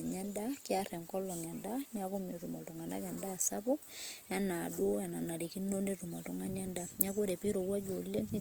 endaa neaku metum ltunganak endaa sapuk ana duo enanarikino petum oltungani